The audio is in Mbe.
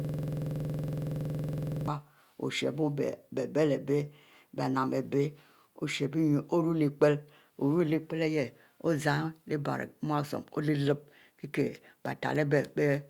osieh bie bie bleh ari bie ninne abie onu ikieple ihiel ozan lebro inu sum olpie-olehpie kie biutale abie bie